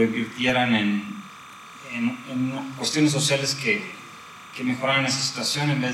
invirtieran en, en, cuestiones sociales que, que, mejoraran esa situación en vez